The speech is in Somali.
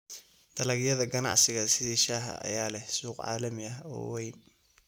Dalagyada ganacsiga sida shaaha ayaa leh suuq caalami ah oo weyn.